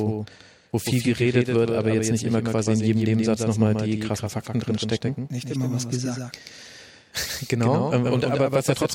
wo, wo viel geredet wird, aber jetzt nicht immer quasi in jedem Nebensatz nochmal die krassen Fakten drin stecken. Nicht immer was gesagt. Genau, ähm, und aber was ja trotzdem